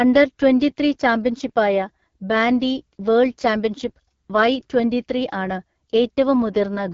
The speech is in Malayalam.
അണ്ടർ ട്വന്റി ത്രീ ചാമ്പ്യൻഷിപ്പായ, bandy world championship Y twenty three ആണ് ഏറ്റവും മുതിർന്ന ഗ്രൂപ്പ്.